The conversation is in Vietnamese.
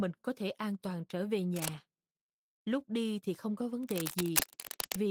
mình có thể an toàn trở về nhà lúc đi thì không có vấn đề gì vì